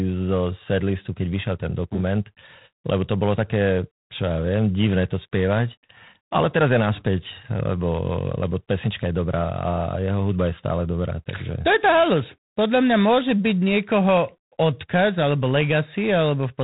z sedlistu, keď vyšiel ten dokument, lebo to bolo také, čo ja viem, divné to spievať. Ale teraz je naspäť, lebo, lebo pesnička je dobrá a jeho hudba je stále dobrá. Takže... To je tá halus. Podľa mňa môže byť niekoho odkaz alebo legacy, alebo v